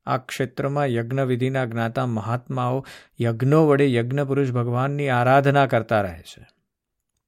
આ ક્ષેત્રમાં યજ્ઞવિધિના જ્ઞાતા મહાત્માઓ યજ્ઞો વડે યજ્ઞપુરુષ ભગવાનની આરાધના કરતા રહે છે